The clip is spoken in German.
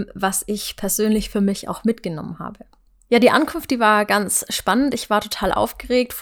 was ich persönlich für mich auch mitgenommen habe. Ja, die Ankunft, die war ganz spannend. Ich war total aufgeregt.